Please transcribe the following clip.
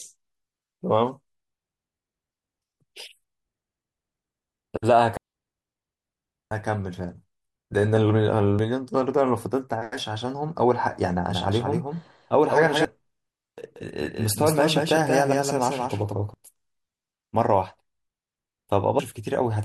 تمام لا هكمل هكمل فعلا لأن المل- المليون دولار ده أنا لو فضلت عايش عشانهم أول حاجة يعني عايش عليهم أول حاجة أنا شايف مستوى المعيشة بتاعي هيعلى مثلا عشر طبقات مرة واحدة فأبقى بصرف كتير أوي